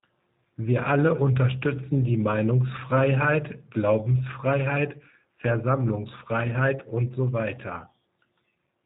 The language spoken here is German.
Wir alle unterstützen die Meinungsfreiheit, Glaubensfreiheit, Versammlungsfreiheit und so weiter.